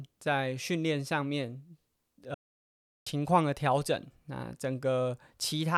在训练上面，情况的调整，那整个其他